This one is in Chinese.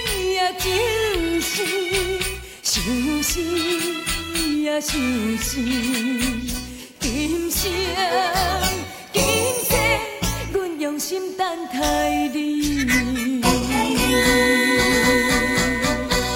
相思啊，相思，今生今生，阮用心等待你。